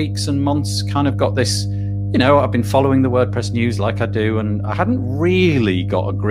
weeks and months, kind of got this. You know, I've been following the WordPress news like I do, and I hadn't really got a grip